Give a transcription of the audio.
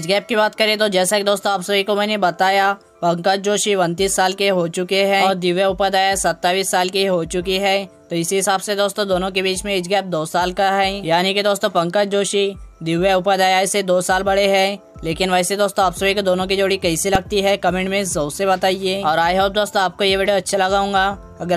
इस गैप की बात करें तो जैसा की दोस्तों आप सभी को मैंने बताया पंकज जोशी उनतीस साल के हो चुके हैं और दिव्या उपाध्याय सत्ताईस साल की हो चुकी है तो इसी हिसाब से दोस्तों दोनों के बीच में एज गैप दो साल का है यानी कि दोस्तों पंकज जोशी दिव्या उपाध्याय से दो साल बड़े हैं लेकिन वैसे दोस्तों आप सभी को दोनों की जोड़ी कैसी लगती है कमेंट में जोर से बताइए और आई होप दोस्तों आपको ये वीडियो अच्छा लगा होगा अगर